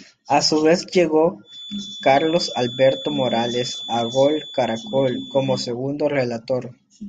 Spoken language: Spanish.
A su vez, llegó Carlos Alberto Morales a Gol Caracol como segundo relator.